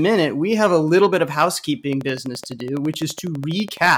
minute, we have a little bit of housekeeping business to do, which is to recap